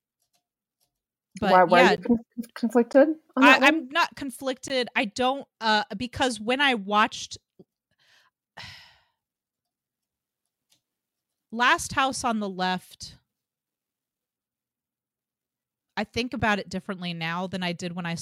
but why, why yeah, conflicted? I, am not conflicted. I don't uh, because when I watched last house on the left. I think about it differently now than I did when I